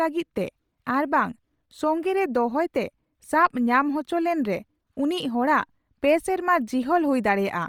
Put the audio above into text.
ᱞᱟᱹᱜᱤᱫᱛᱮ ᱟᱨᱵᱟᱝ ᱥᱚᱱᱜᱮᱨᱮ ᱫᱚᱦᱚᱭᱛᱮ ᱥᱟᱵ ᱧᱟᱢ ᱦᱚᱪᱚ ᱞᱮᱱᱨᱮ, ᱩᱱᱤ ᱦᱚᱲᱟᱜ ᱯᱮᱼᱥᱮᱨᱢᱟ ᱡᱤᱦᱟᱹᱞ ᱦᱩᱭ ᱫᱟᱲᱮᱭᱟᱜᱼᱟ